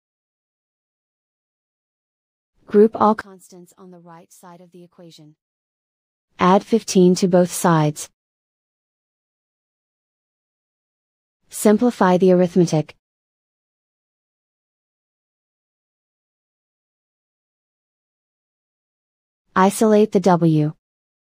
group all constants on the right side of the equation. Add 15 to both sides. Simplify the arithmetic. Isolate the W.